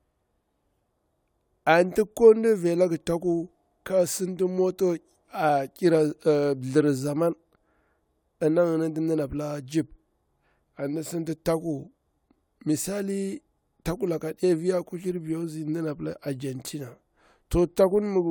anti loo ndi vilag taku ka sinti mote a mthir zaman nati nɗa pila jeep anti nɗi sinti taku, mi sali taku laka aɗi afiya kuthlir biu azi da na pila argentina to mi te kumi mi ngir